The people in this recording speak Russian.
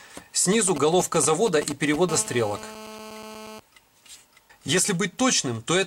Снизу головка завода и перевода стрелок. Если быть точным, то